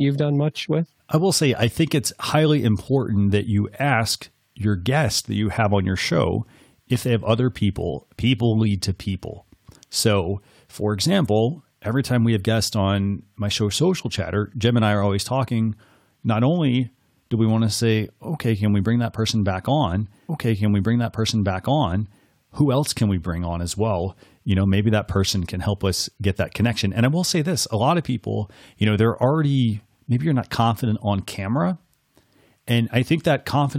you've done much with? I will say I think it's highly important that you ask your guest that you have on your show if they have other people. People lead to people. So, for example, every time we have guests on my show Social Chatter, Jim and I are always talking not only do we want to say, okay, can we bring that person back on? Who else can we bring on as well? you know, maybe that person can help us get that connection. And I will say this a lot of people, you know, they're already, maybe you're not confident on camera. And I think that confidence